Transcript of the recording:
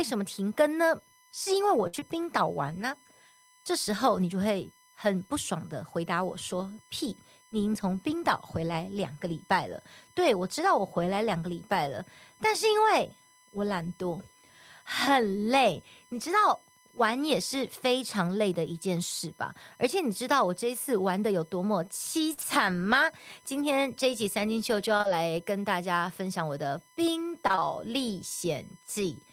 什么停更呢？是因为我去冰岛玩呢。这时候你就会。很不爽的回答我说：“屁！你已经从冰岛回来两个礼拜了。对我知道我回来两个礼拜了，但是因为我懒惰，很累。你知道玩也是非常累的一件事吧？而且你知道我这一次玩的有多么凄惨吗？今天这一集三金秀就要来跟大家分享我的冰岛历险记。